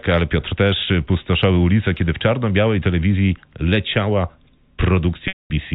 ale Piotr też y, pustoszały ulice, kiedy w czarno-białej telewizji leciała produkcja BBC.